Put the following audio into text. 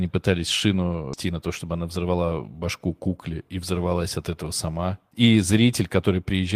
они пытались шину развести на то, чтобы она взорвала башку кукле и взорвалась от этого сама, и зритель, который приезжает